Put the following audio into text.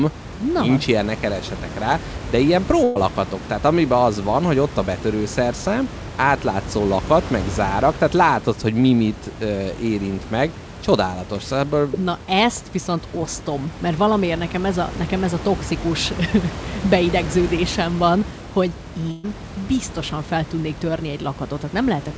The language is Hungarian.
Na. nincs ilyen, ne keresetek rá, de ilyen próbalakatok, tehát amiben az van, hogy ott a betörőszerszám, átlátszó lakat, meg zárak, tehát látod, hogy mi mit ö, érint meg, Csodálatos. ebből... Na ezt viszont osztom, mert valamiért nekem ez a, nekem ez a toxikus beidegződésem van, hogy én biztosan fel tudnék törni egy lakatot. Tehát nem lehetek